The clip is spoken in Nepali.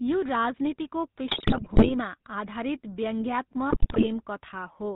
यो राजनीतिको पृष्ठभूमिमा आधारित व्यङ्ग्यात्मक प्रेमकथा हो।